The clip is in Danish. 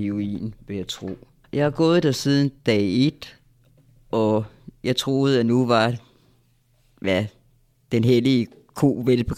heroin, vil jeg tro. Jeg har gået der siden dag 1, og jeg troede, at nu var hvad, den hellige ko